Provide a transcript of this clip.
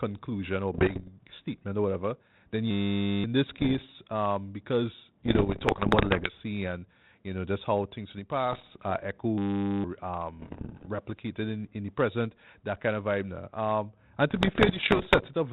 conclusion or big statement or whatever. Then yeah, in this case, um, because you know we're talking about legacy and you know, just how things in the past are echoed or um, replicated in, in the present, that kind of vibe. Now. Um, and to be fair, the show sets it up